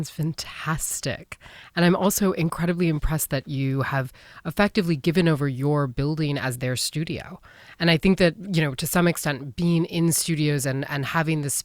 fantastic. And I'm also incredibly impressed that you have effectively given over your building as their studio. And I think that, you know, to some extent, being in studios and, and having the